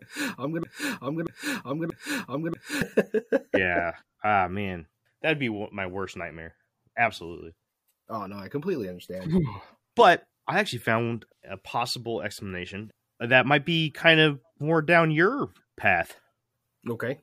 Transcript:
yeah. Ah, man, that'd be my worst nightmare. Absolutely. Oh no, I completely understand. but I actually found a possible explanation uh, that might be kind of more down your path. Okay.